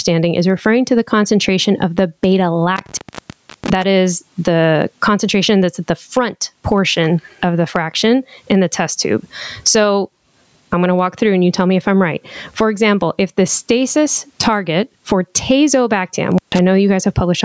understanding, is referring to the concentration of the beta lactam. is the concentration that's at the front portion of the fraction in the test tube. So, I'm going to walk through and you tell me if I'm right. For example, if the stasis target for tazobactam, know you guys have published